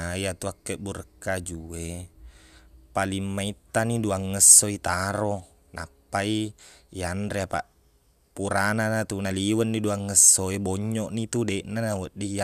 iyatu akkebbureng kaju e paling maettani duang esso itaro nappai iyanre apaq purana na tu naliwengni duang esso e bonnyokni deqna nawedding